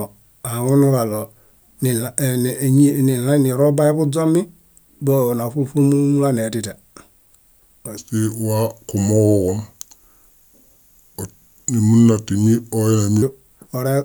ahaŋunuġaɭo niɭa éñi niɭanirobaeḃuźomi boo ona fúlu fúlu ŋoanedidia. Paske wa kumooġoġom ot- numunãtimi oe eimi ore